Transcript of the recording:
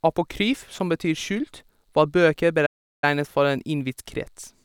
Apokryf, som betyr skjult, var bøker beregnet for en innvidd krets.